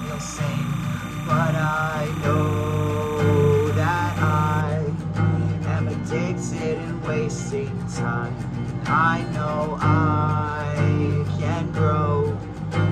feel sane But I know that I am addicted and wasting time I know I can grow